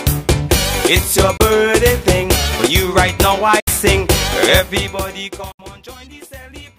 It's your birthday thing you right now I sing Everybody come on, join the